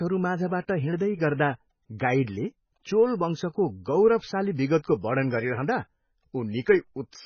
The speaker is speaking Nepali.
भग्नावशेषहरूमाझबाट हिँड्दै गर्दा गाइडले चोल वंशको गौरवशाली विगतको वर्णन गरिरहँदा ऊ निकै